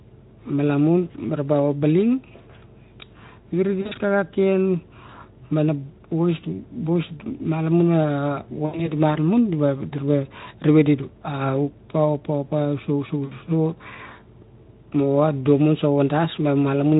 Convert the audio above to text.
malamun ma ra obaling xirigis xa axen malamun di malamun moxowa domon sava das, malamun